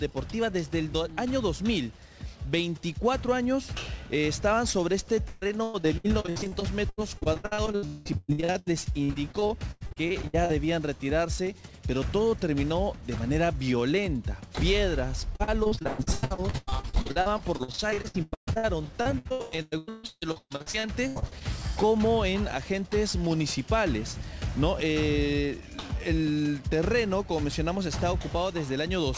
deportiva desde el año 2000. 24 años eh, estaban sobre este terreno de 1900 metros cuadrados. La municipalidad les indicó que ya debían retirarse pero todo terminó de manera violenta. Piedras, palos lanzados volaban por los aires, impactaron tanto en algunos de los comerciantes como en agentes municipales. ¿no? Eh, el terreno, como mencionamos, está ocupado desde el año